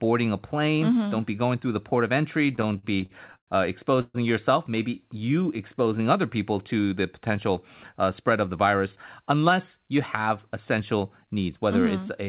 boarding a plane. Mm-hmm. Don't be going through the port of entry. Don't be uh, exposing yourself, maybe you exposing other people to the potential uh, spread of the virus, unless you have essential needs, whether mm-hmm. it's